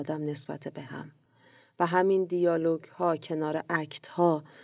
آدم نسبت به هم و همین دیالوگ ها کنار اکت ها